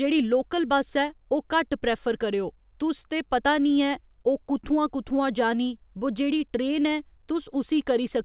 जेह्ड़ी local bus ऐ ओह् घट्ट प्रैफर करेओ तुस ते पता निं ऐ ओह् कुत्थुआं कुत्थुआं जानी बो जेह्ड़ी ट्रेन ऐ तुस उसी करी